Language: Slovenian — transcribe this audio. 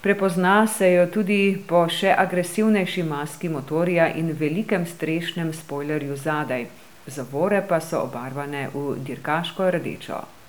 Prepozna se jo tudi po še agresivnejši maski motorja in velikem strešnem spojlerju zadaj, zavore pa so obarvane v dirkaško rdečo.